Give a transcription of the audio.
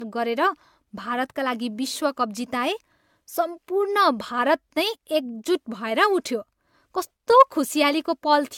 गरेर भारतका लागि विश्वकप जिताए, सम्पूर्ण भारत नै एकजुट भएर उठ्यो। कस्तो खुसियालीको पल